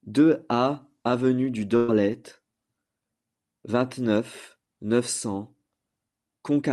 deux A avenue du Dorlett, vingt-neuf, neuf cents,